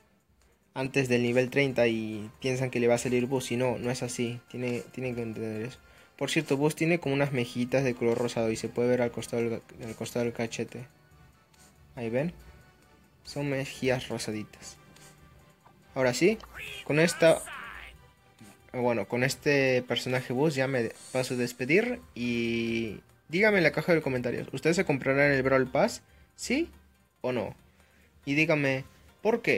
antes del nivel 30 y piensan que le va a salir bus. y no, no es así. Tiene, tienen que entender eso. Por cierto, Buzz tiene como unas mejitas de color rosado y se puede ver al costado del, costado del cachete. Ahí ven. Son mejillas rosaditas. Ahora sí, con esta... Bueno, con este personaje bus ya me paso a despedir y Díganme en la caja de comentarios, ¿ustedes se comprarán el Brawl Pass? ¿Sí o no? Y dígame, ¿por qué?